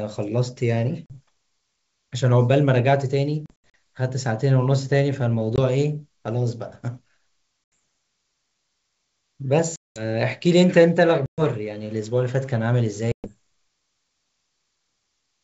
خلصت يعني عشان عقبال ما رجعت تاني خدت ساعتين ونص تاني فالموضوع ايه خلاص بقى بس آه، احكي لي انت انت الاخبار يعني الاسبوع اللي فات كان عامل ازاي